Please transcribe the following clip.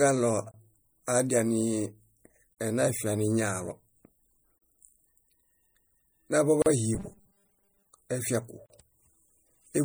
adianinaefia niñaalo. Naḃaḃa híeḃo, efieku